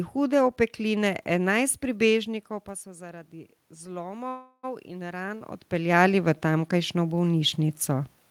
hude opekline, enajst prebežnikov pa so zaradi zlomov in ran odpeljali v tamkajšnjo bolnišnico.